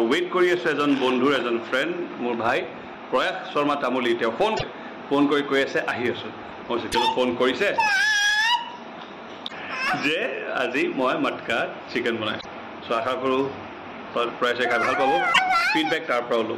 weight কৰি আছোঁ এজন বন্ধুৰ এজন ফ্ৰেণ্ড মোৰ ভাই প্ৰয়াস শৰ্মা তামুলী তেওঁ ফোন ফোন কৰি কৈ আছে আহি আছো কৈছোঁ অফিচলৈ ফোন কৰিছে যে আজি মই মাটকা চিকেন বনাইছোঁ চ' আশা কৰোঁ তই প্ৰায় খাই ভাল পাব ফিডবেক তাৰ পৰাও ল'ম